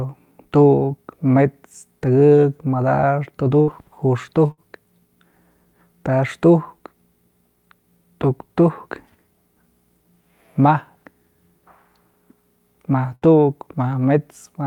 tu'uk, met'skë, tëkëk, madaxkë, tudujkë, juxtujkë, taxtujk, tuktujk, majkë, majk tu'uk, majk mets'kë,